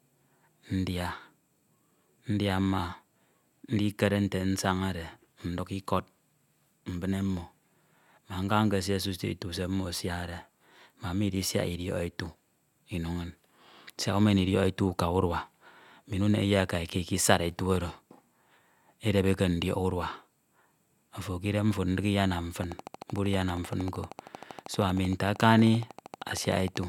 ndia, ndia mma ndikere nte nsañade nduk ikọd mbine mmo mam nka nkesie s'uto ete se mmo asiade make mmo edisiak idiọk ete ino inñ siak umen idiọk etu uka urua mbin unche iye ka ikisad etu oro, edep e ke ndisk urua ofo k'idem mfo ndik iyenam fin, bud iyanam fin nko do ami nte akani asiak ete.